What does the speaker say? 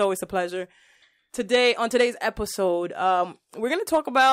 always a pleasure. Today, on today's episode, um, we're going to talk about,